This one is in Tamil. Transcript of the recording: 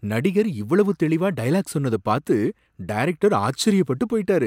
நடிகர் இவ்வளவு தெளிவா டயலாக் சொன்னத பாத்து டைரக்டர் ஆச்சரியப்பட்டு போயிட்டாரு